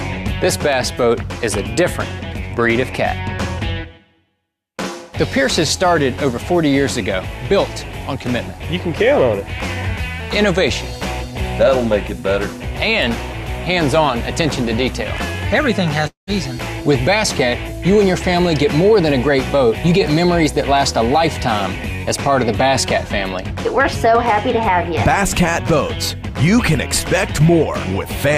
This bass boat is a different breed of cat. The Pierces started over 40 years ago, built on commitment. You can count on it. Innovation. That'll make it better. And hands-on attention to detail. Everything has reason. With Basscat, you and your family get more than a great boat. You get memories that last a lifetime as part of the Basscat family. We're so happy to have you. Basscat Boats. You can expect more with